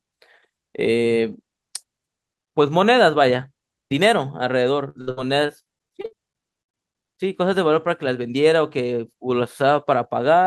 eh, pues monedas, vaya, dinero alrededor, las monedas, sí, cosas de valor para que las vendiera o que o las usaba para pagar.